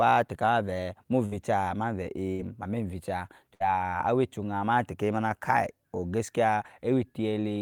watɛkama mɛ mɔɔ vichan ma vɛ e mami vicha tɔɔ yaya awa ɛchugang matɛkɛ vɛ kai ogaskiya awa ɛtɛ elɛ